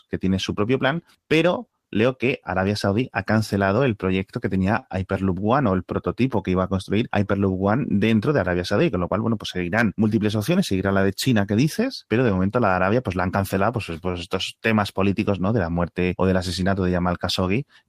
que tiene su propio plan, pero leo que Arabia Saudí ha cancelado el proyecto que tenía Hyperloop One o el prototipo que iba a construir Hyperloop One dentro de Arabia Saudí, con lo cual, bueno, pues seguirán múltiples opciones, seguirá la de China que dices, pero de momento la de Arabia pues la han cancelado pues, pues estos temas políticos, ¿no? De la muerte o del asesinato de Yamal Khashoggi,